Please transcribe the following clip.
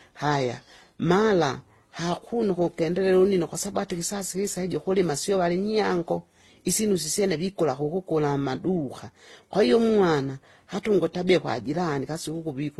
haya, mara hakuna ukukendelela unnino kwasabu hata ikisasi kisa ijo kulima sio valinyaamgo. Isinu sisyene vikula kukula mmaduka, kwahiyo umuana hata ungwe tabie kwajirani kusungu vikundu